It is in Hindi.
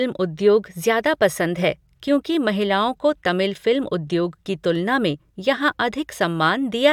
फ़िल्म उद्योग ज़्यादा पसंद है क्योंकि महिलाओं को तमिल फ़िल्म उद्योग की तुलना में यहाँ अधिक सम्मान दिया